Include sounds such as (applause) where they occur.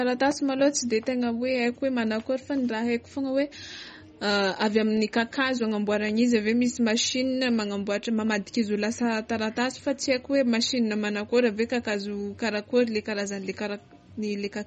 taratasy malôha tsy de tegna hoe aiko hoe magnakory fa ny raha aiko fogna hoe (hesitation) avy amin'ny kakazo hagnamboaran'izy aveo misy machine magnamboatra mamadiky izy ho lasa taratasy, fa tsy haiko hoe machine magnakory aveo kakazo karakory le karazanle kara- ny le